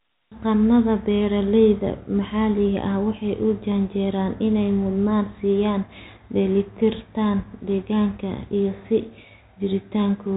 Dhaqannada beeralayda maxalliga ahi waxay u janjeeraan inay mudnaan siiyaan dheelitirnaanta deegaanka iyo sii jiritaankeeda.